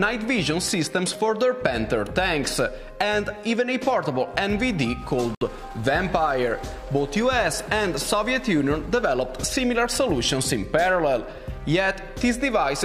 night vision systems for their Panther tanks, and even a portable NVD called Vampire. Both US and Soviet Union developed similar solutions in parallel, Yet, these devices